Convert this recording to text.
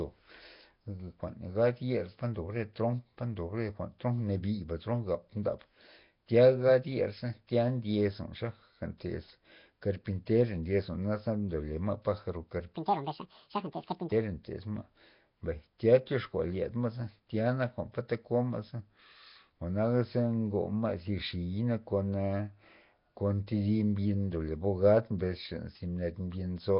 jwa'n ngat yer pa ndob re tronk pa ndon re jwa'n tronk nabiba tronk ndab tya gad yerza tya ndye xaja ntez karpintera ndyez jwa'naza ma' pajaro karpintero mbes xa xaja ntez karpintera ntez ma' mbay tya tyoxkua lyed ma' za tya nak jwa'n ta ko ma'za jwa'naza ngo ma' thi xiy na kon kon thi di mbin ndole bogad mbes xa zi med mbin nzon.